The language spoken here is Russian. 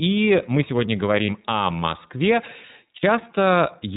и мы сегодня говорим о Москве. Часто я